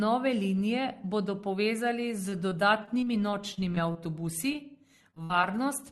Nove linije bodo povezali z dodatnimi nočnimi avtobusi, varnost